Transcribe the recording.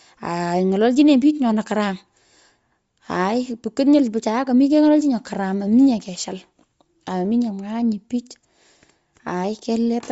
aai ny’ololchinenyi pich nyeona karam aai. kunyoil pichue kemi keng’ololchinyi nyo karam mominye keshal aa mominye mwaanyi pich aai kelet.